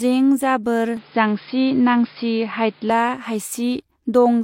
जें जाबोर जांसि नांसि हायद्ला हायसि दं